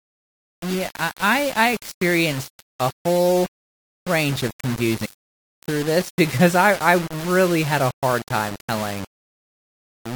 Yeah, I I experienced a whole range of confusing emotions through this because I I really had a hard time telling